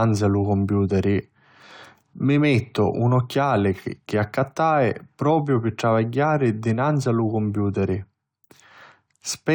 davanzi a lu compiùteri, mi mettu un occhiali chi l'accattai propriu pi travagghiari davanzi a lu compiùteri.